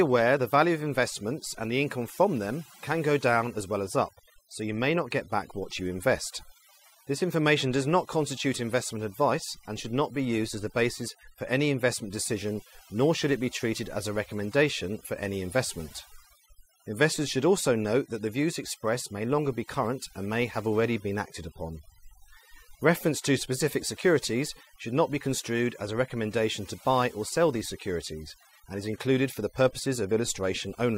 aware the value of investments and the income from them can go down as well as up, so you may not get back what you invest. This information does not constitute investment advice and should not be used as the basis for any investment decision, nor should it be treated as a recommendation for any investment. Investors should also note that the views expressed may longer be current and may have already been acted upon. Reference to specific securities should not be construed as a recommendation to buy or sell these securities and is included for the purposes of illustration